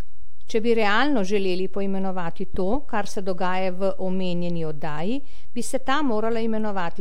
Če bi realno želeli poimenovati to, kar se dogaja v omenjeni oddaji, bi se ta morala imenovati